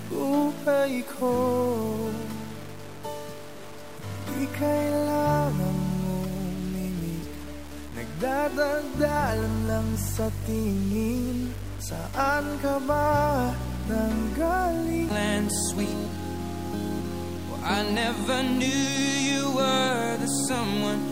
buhay ko Di kailangang umimik Nagdadagdalan lang sa tingin Saan ka ba I never knew you were the someone